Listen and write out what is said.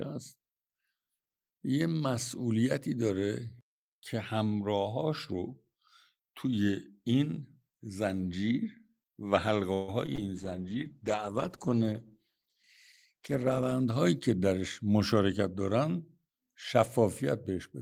است یه مسئولیتی داره که همراهاش رو توی این زنجیر و حلقه های این زنجیر دعوت کنه که روندهایی که درش مشارکت دارن شفافیت بهش